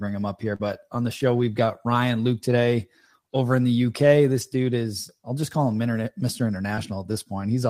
bring him up here. But on the show, we've got Ryan Luke today over in the UK. This dude is I'll just call him Mr. International at this point. He's